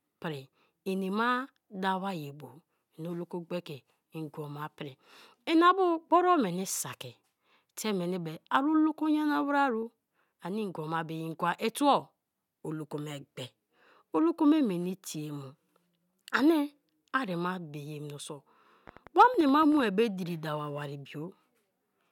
pri, ina ma dawo ye bu ini olo ko gbeke ngibo ma pri, ina bu gbor meni saki te meni be ari boko nya na were o, ani ngi ba be ye ituo oloko me gbe, oloko me meni tie mo, ani arima be ye mioso wa mini ba mue diri dawo wari bio